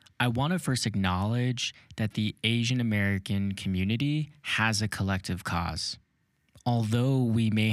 I want to first acknowledge that the Asian American community has a collective cause. Although we may